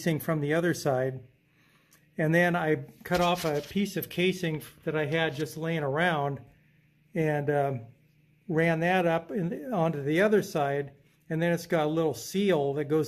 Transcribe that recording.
from the other side and then I cut off a piece of casing that I had just laying around and um, ran that up in, onto the other side, and then it's got a little seal that goes